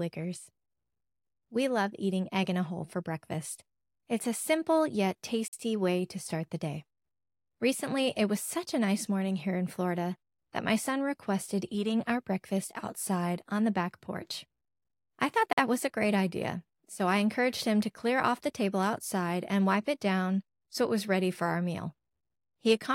Wiggers. We love eating egg in a hole for breakfast. It's a simple yet tasty way to start the day. Recently, it was such a nice morning here in Florida that my son requested eating our breakfast outside on the back porch. I thought that was a great idea, so I encouraged him to clear off the table outside and wipe it down so it was ready for our meal. He